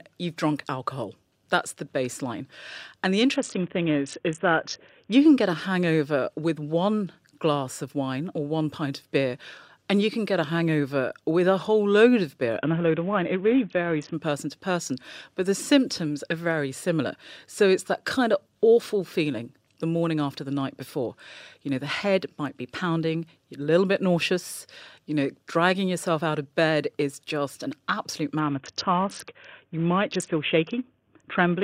you've drunk alcohol. That's the baseline. And the interesting thing is is that you can get a hangover with one glass of wine or one pint of beer and you can get a hangover with a whole load of beer and a load of wine. It really varies from person to person, but the symptoms are very similar. So it's that kind of awful feeling the morning after the night before. You know, the head might be pounding, a little bit nauseous. You know, dragging yourself out of bed is just an absolute mammoth task. You might just feel shaky trembly,